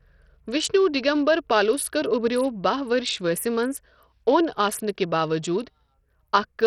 وشنو ڈگمبر پالوسکر اُبریٚو بہہ ؤرش وانٛسہِ منٛز اوٚن آسنہٕ کہِ باووٚجوٗد اکھ